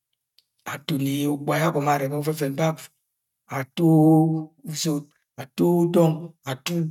Atoni ukpuga yẹ agọmọ arẹrẹbẹ ọvẹvẹn ba gwud. Ato uzot, ato dọng, ato